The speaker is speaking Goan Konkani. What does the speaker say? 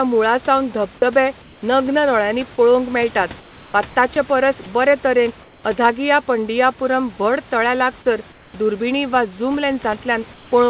मुळासावन धबधबे नग्न दोळ्यांनी पळोवंक मेळटात, वा ताचे परस बरे तरेन अझागियापंडियापुरम व्हड तळ्या लागसार दुर्बिणी वा जूम लेन्सांतल्यान पळोवंक